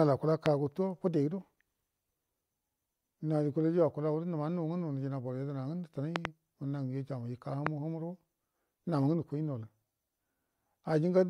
nal akula kagu to fudedo na gukul di adkul do imma ed nijina borə yadəna nga nutunai munna ngə migau jamai ika humuro nukoi nolu gu